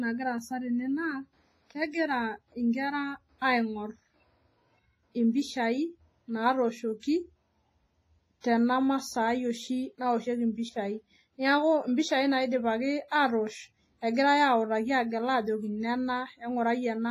nagira aaza tene naa, kegirae inkera aigorr ipishai naatoshoki tena Maasai ashi naoshieki impishaii, neeku impishaai naidipaki aatoosh egira autaki agelaki ajoki nena en'gurai ena